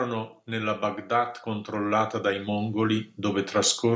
nella Baghdad controllata dai mongoli, dove trascorsero